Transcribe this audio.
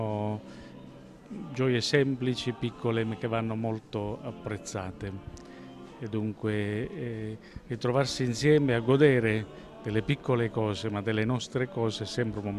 gioie semplici, piccole, ma che vanno molto apprezzate. E dunque eh, ritrovarsi insieme a godere delle piccole cose, ma delle nostre cose, è sempre un